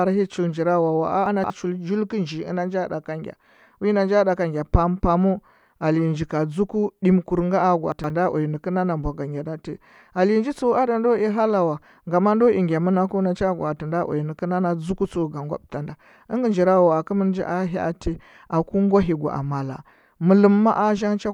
tarihi chul njurawawaa ana chul kɚ nji ɚnda nja ɗaka ngya winda nja ɗaka ngya pampamɚu alenya nji a dzuku ɗimikur nga a gwaati nda uya nɚkɚnda na mbwa ga ngya nda ti alenji tsu ada ndo i hala wa ngama ndo i gya mɚnakɚu nacha gwaati nda uya nɚkɚnda na dzuku tsu ga nawabtanda ɚngɚ njirawawaa kɚmɚn ja a hyati aku ngwahi gaa mala mɚlɚm maa zhan cha